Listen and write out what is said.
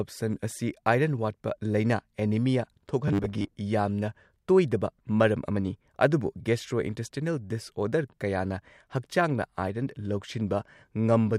ꯑꯁꯤ ꯑꯥꯏꯔꯟ ꯋꯥꯠꯄ ꯂꯥꯏꯅ ꯑꯦꯅꯤꯃꯤꯌꯥ ꯊꯣꯛꯍꯟꯕꯒꯤ ꯌꯥꯝꯅ ꯇꯣꯏꯗꯕ ꯃꯔꯝ ꯑꯃꯅꯤ, ꯑꯗꯨꯕꯨ ꯒꯦꯁꯇ꯭ꯔꯣꯏꯟꯇꯦꯁꯇꯤꯅꯦꯜ ꯗꯤꯁꯑꯣꯔꯗꯔ ꯀꯌꯥꯅ ꯍꯛꯆꯥꯡꯅ ꯑꯥꯏꯔꯟ ꯂꯧꯁꯤꯟꯕ ꯉꯝꯕꯗꯨ